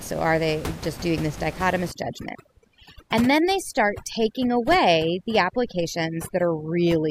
So are they just doing this dichotomous judgment? And then they start taking away the applications that are really